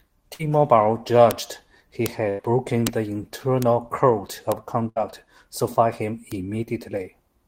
T-Mobile judged he had broken the internal code of conduct so fire him immediately.